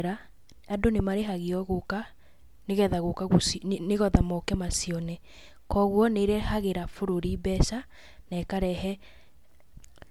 adũ nĩ marĩhagio gũũka, nĩ getha moke macione. Koguo, nĩ ĩrehagĩra bũrũri mbeca, na ĩkarehe